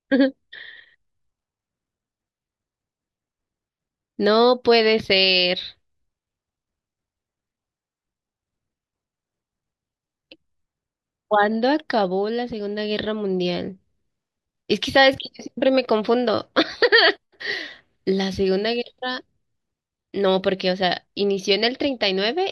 No puede ser. ¿Cuándo acabó la Segunda Guerra Mundial? Es que sabes que yo siempre me confundo. La Segunda Guerra, no, porque, o sea, inició en el 39,